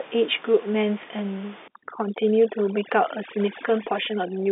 age groups men and continued to make up a significant proportion of new